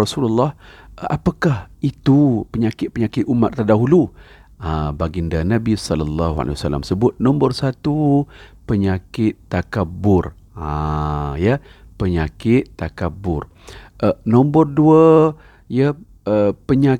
Rasulullah, eh, apakah itu penyakit-penyakit umat terdahulu? Uh, baginda Nabi saw sebut nombor satu penyakit takabur. Ha, ah, ya, penyakit takabur. Uh, eh, nombor dua ya uh, penyakit